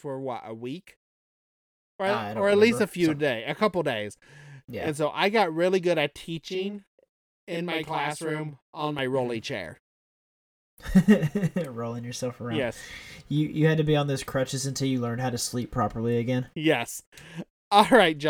for what a week, or, uh, or at least a few so, day, a couple days. Yeah. And so I got really good at teaching in my classroom on my rolly mm-hmm. chair. Rolling yourself around. Yes. You you had to be on those crutches until you learned how to sleep properly again. Yes. All right,